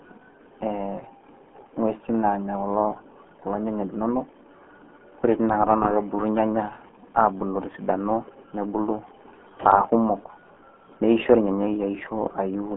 ing'uesin aanya kulo nyanya linonok. ore teina kata naa kebulu kulo nyanya, aabulu te sidano nebulu aakumok nisho ornyanyai, ayiu